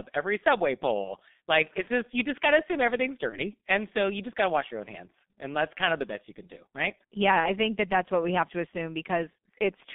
every subway pole. Like it's just, you just got to assume everything's dirty. And so you just got to wash your own hands. And that's kind of the best you can do, right? Yeah, I think that that's what we have to assume because it's